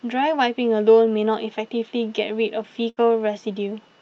dry wiping alone may not effectively get rid of faecal residue